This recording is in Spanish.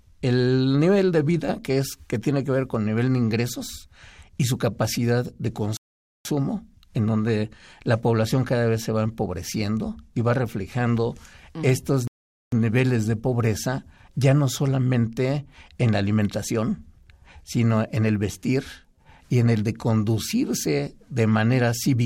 el nivel de vida que es que tiene que ver con nivel de ingresos y su capacidad de consumo, en donde la población cada vez se va empobreciendo y va reflejando estos niveles de pobreza ya no solamente en la alimentación, sino en el vestir y en el de conducirse de manera